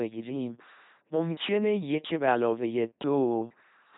بگیریم ممکنه یک به علاوه دو